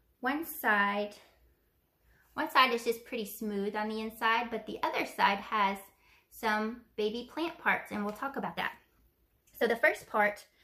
one side, one side is just pretty smooth on the inside, but the other side has some baby plant parts and we'll talk about that. So the first part,